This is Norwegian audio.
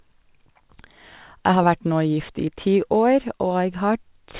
Jeg har vært nå gift i ti år, og har